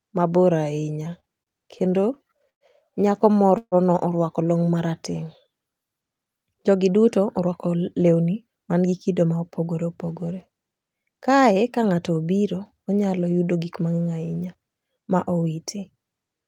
mabor ahinya kendo nyako moro no orwako long marateng' . Jogi duto orwako lewni man gi kido ma opogore opogore kae ka ng'ato obiro onyalo yudo gik mang'eny ahinya ma owito